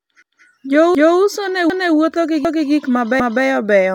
jouso ne wuotho gi gik mabeyo beyo